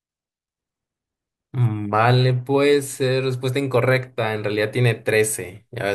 Mm, Vale, pues eh, respuesta incorrecta. En realidad tiene trece. Ya ves,